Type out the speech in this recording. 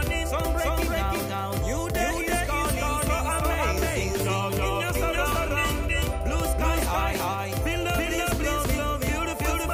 morning Sun breaking out New day is calling So amazing love in